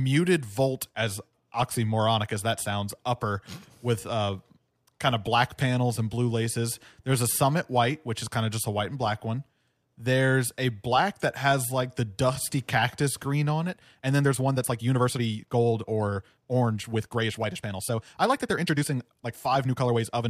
muted volt as oxymoronic as that sounds upper with uh kind of black panels and blue laces. There's a Summit White, which is kind of just a white and black one. There's a black that has like the dusty cactus green on it and then there's one that's like university gold or orange with grayish whitish panels. So I like that they're introducing like five new colorways of a new